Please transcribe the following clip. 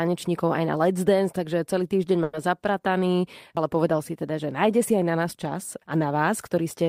tanečníkov aj na Let's Dance, takže celý týždeň ma zaprataný, ale povedal si teda, že nájde si aj na nás čas a na vás, ktorí ste